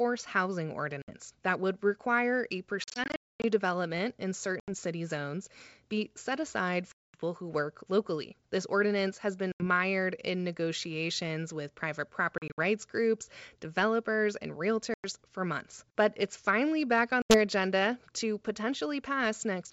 housing ordinance that would require a percentage of new development in certain city zones be set aside for people who work locally. This ordinance has been mired in negotiations with private property rights groups, developers, and realtors for months. But it's finally back on agenda to potentially pass next